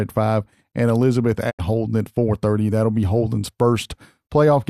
at five, and Elizabeth at Holden at four thirty. That'll be Holden's first playoff